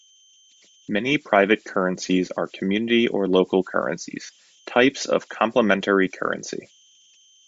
Many private currencies are community or local currencies, types of complementary currency.